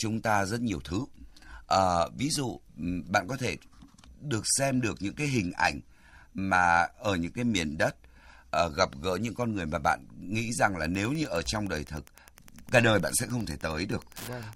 chúng ta rất nhiều thứ. À, ví dụ bạn có thể được xem được những cái hình ảnh mà ở những cái miền đất uh, gặp gỡ những con người mà bạn nghĩ rằng là nếu như ở trong đời thực cả đời bạn sẽ không thể tới được.